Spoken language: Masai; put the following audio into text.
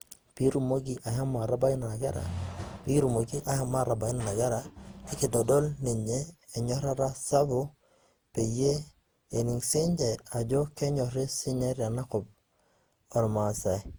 piitumoki ashomo atabaiki nena kera, pee kitumoki ashom atabaiki nena kera, nekintodol ninche enyorata sapuk, peyie ening' sii ninche peyie edol sii ninche ajo kenyori ninche tenakop olmaasi